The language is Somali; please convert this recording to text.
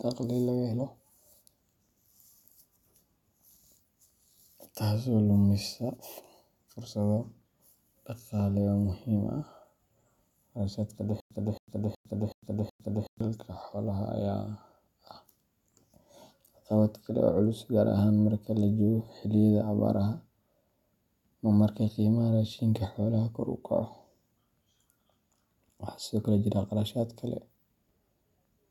dakhli laga helo, taasoo lumisa fursado dhaqaale oo muhiim ah. Kharashaadka la daryeelka xoolaha ayaa ah caqabad kale oo culus, gaar ahaan marka la joogo xilliyada abaaraha ama marka qiimaha raashinka xoolaha kor u kaco. Waxaa sidoo kale jira kharashaad kale.